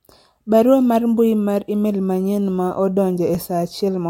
barua mar mbui mar email manyien ma odonje e saa achiel